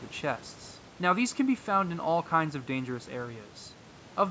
the chests. Now, these can be found in all kinds of dangerous areas. Of